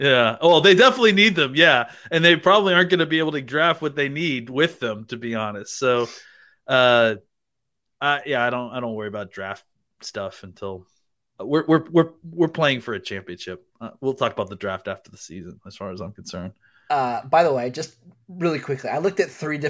yeah. Oh, well, they definitely need them. Yeah, and they probably aren't going to be able to draft what they need with them, to be honest. So, uh, I, yeah, I don't, I don't worry about draft stuff until uh, we're we're we're we're playing for a championship. Uh, we'll talk about the draft after the season, as far as I'm concerned. Uh, by the way, just really quickly, I looked at three